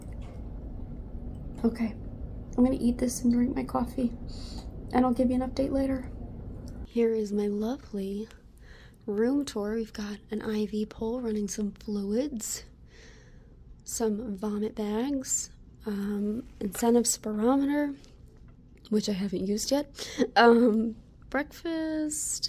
Okay, I'm gonna eat this and drink my coffee and I'll give you an update later. Here is my lovely room tour. We've got an IV pole running some fluids, some vomit bags, um, incentive spirometer, which I haven't used yet, um, breakfast,